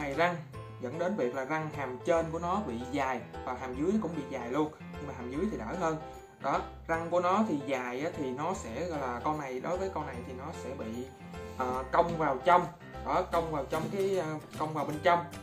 mày răng dẫn đến việc là răng hàm trên của nó bị dài và hàm dưới nó cũng bị dài luôn nhưng mà hàm dưới thì đỡ hơn đó răng của nó thì dài thì nó sẽ là con này đối với con này thì nó sẽ bị uh, cong vào trong đó cong vào trong cái uh, cong vào bên trong